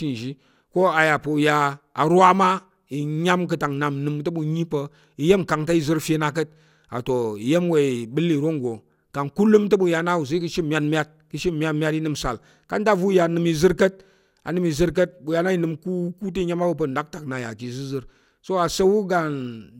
she zhi ko aya pu ya a rwa ma i nyam ka tak nnam nnim te mu nnyi pa iyam kan te izir fe na kat, wa to nyim we ibel i ro go kan kulum te oya na ka she myatmyat, ka shi myatmyat i nnimsal kan ka da va u ya nim i zir kat, a nim i zir kat bu ya na inim kuku te nyam a bu pa ndaktak na ya ka zizir so a sawu gan